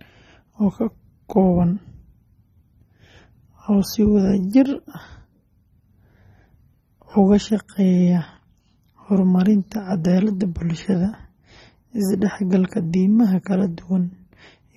ka kooban oo si wadajir ah uga shaqeeya horumarinta cadaaladda bulshada, isdhexgalka diimaha kala duwan,